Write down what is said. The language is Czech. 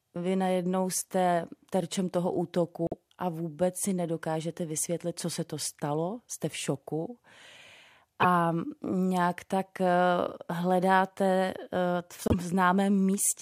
Vy najednou jste terčem toho útoku a vůbec si nedokážete vysvětlit, co se to stalo, jste v šoku. Uh, a nějak tak eh, hledáte eh, v tom známém místě